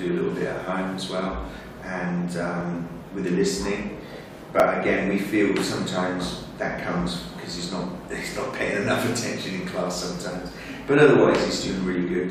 do a little bit at home as well, and um, with the listening. But again, we feel sometimes that comes because he's not he's not paying enough attention in class sometimes. But otherwise, he's doing really good.